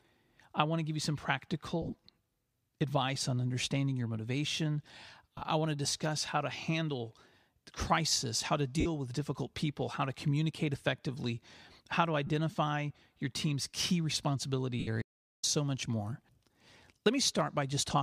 I want to give you some practical advice on understanding your motivation. I want to discuss how to handle crisis, how to deal with difficult people, how to communicate effectively, how to identify your team's key responsibility areas, so much more. Let me start by just